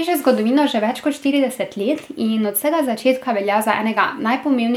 piše zgodovino že več kot štirideset let in od vsega začetka velja za enega najpomembnejših